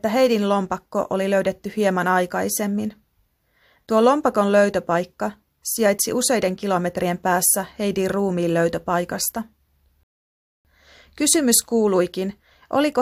Heidin lompakko oli löydetty hieman aikaisemmin. Tuo lompakon löytöpaikka sijaitsi useiden kilometrien päässä Heidin ruumiin löytöpaikasta. Kysymys kuuluikin, oliko